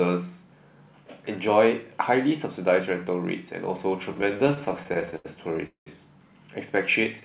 enjoyed highly subsidised rental rates and also tremendous success as tourists expatriates